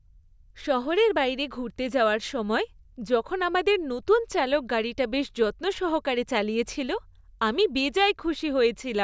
শহরের বাইরে ঘুরতে যাওয়ার সময় যখন আমাদের নতুন চালক গাড়িটা বেশ যত্ন সহকারে চালিয়েছিল, আমি বেজায় খুশি হয়েছিলাম।